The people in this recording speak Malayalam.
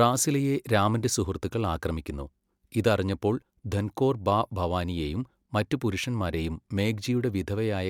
റാസിലയെ രാമന്റെ സുഹൃത്തുക്കൾ ആക്രമിക്കുന്നു, ഇത് അറിഞ്ഞപ്പോൾ ധൻകോർ ബാ ഭവാനിയെയും മറ്റ് പുരുഷന്മാരെയും മേഘ്ജിയുടെ വിധവയായ